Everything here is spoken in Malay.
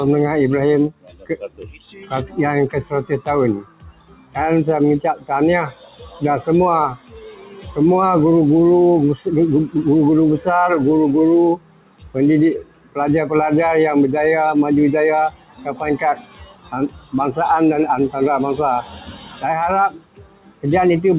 Menengah Ibrahim ke, yang ke-100 tahun dan saya mengucap tahniah kepada semua semua guru-guru guru-guru besar guru-guru pendidik pelajar-pelajar yang berjaya maju jaya ke peringkat bangsaan dan antara bangsa. Saya harap kerjaan itu